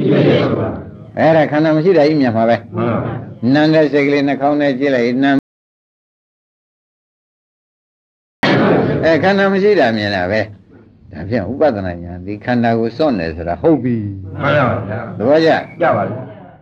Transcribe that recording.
စ်ဖြစ်ရှုပါအဲ့ဒါခန္ဓာမရှိတာကြီးမြင်မှာပဲမှန်ပါဘူး။နံတဲ့စိတ်ကလေးနှာခေါင်းနဲ့ကြည့်လိုက်နံဲခန္ဓာမရှိတာမြင်တာပဲဒါဖြင့်ဥပဒနာညာဒီခန္ဓာကိုစွန့်တယ်ဆိုတာဟုတ်ပြီမှန်ပါဗျာသဘောကျကြပါပြီ